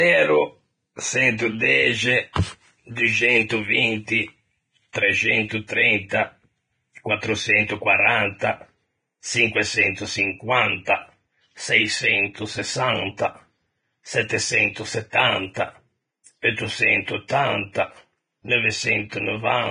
0,110,220,330,440,550,660,770,880,990,1100,1210,1320.